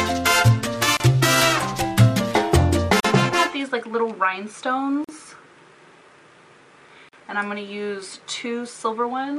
like little rhinestones. And I'm going to use two silver ones